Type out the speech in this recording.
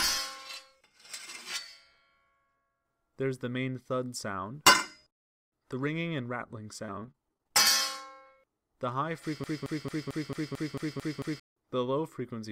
There's the main thud sound the ringing and rattling sound, the high frequency the low frequency